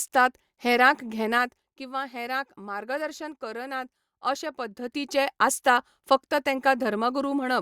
आसतात हेरांक घेनात किंवां हेरांक मार्गदर्शन करनात अशें पध्दतीचे आसता फक्त तेंकां धर्मगुरू म्हणप